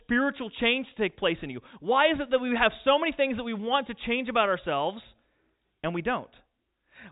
spiritual change to take place in you why is it that we have so many things that we want to change about ourselves and we don't